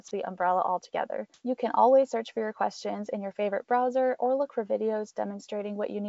NetSuite umbrella altogether. You can always search for your questions in your favorite browser or look for videos demonstrating what you